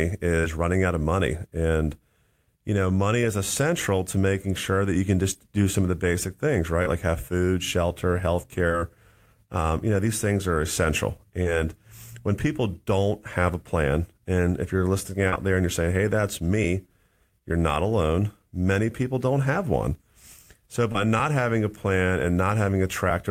is running out of money and you know, money is essential to making sure that you can just do some of the basic things, right? Like have food, shelter, healthcare. Um, you know, these things are essential. And when people don't have a plan, and if you're listening out there and you're saying, hey, that's me, you're not alone. Many people don't have one. So by not having a plan and not having a track to